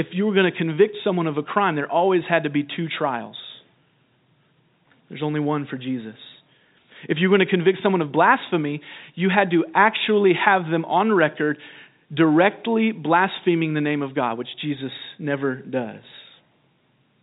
if you were going to convict someone of a crime, there always had to be two trials. There's only one for Jesus. If you were going to convict someone of blasphemy, you had to actually have them on record directly blaspheming the name of God, which Jesus never does.